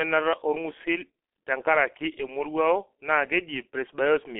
enkiminata olng'usil tenkaraki emoruao naa nkeji presbyosmia.